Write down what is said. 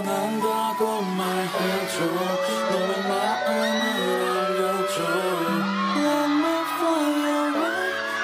원한다고 말해줘 너의 마음을 알려줘